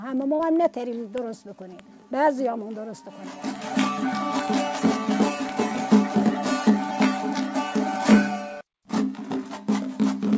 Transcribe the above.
ما هم نتریم درست بکنیم بعضیامون درست کنیم